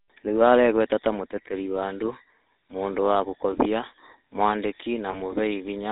Rĩũ aregweta ta mũteterĩ wa andu, mũndũ wa gũkobĩo, mwandĩkĩ na mũheĩ hĩnya